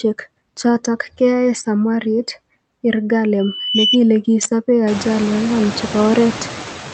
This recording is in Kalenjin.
chotok keyoe Samrawit Yirgalem nekile kisopei ajali ang'wan chepo oret